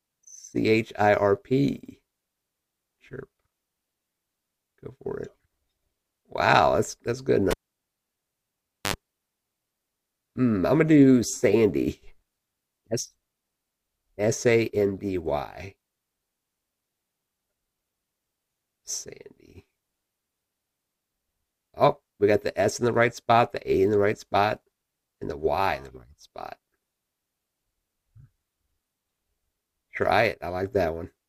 C H I R P. Chirp. Go for it. Wow, that's that's good. None Hmm, I'm gonna do Sandy. S S A N D Y. Sandy. Oh, we got the S in the right spot, the A in the right spot, and the Y in the right spot. Try it. I like that one.